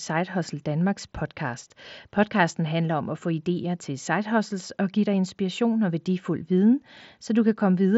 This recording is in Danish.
Side Hustle Danmarks podcast. Podcasten handler om at få idéer til side hustles og give dig inspiration og værdifuld viden, så du kan komme videre